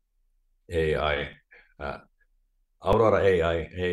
AI, Aurora AI ei